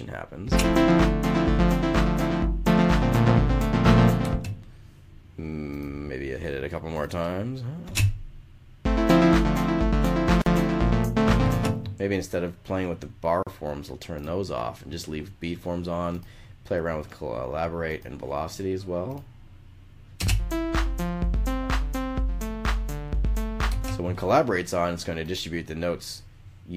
happens. Hmm, maybe I hit it a couple more times. Maybe instead of playing with the bar forms, we'll turn those off and just leave beat forms on, play around with collaborate and velocity as well. one collaborates on, it's going to distribute the notes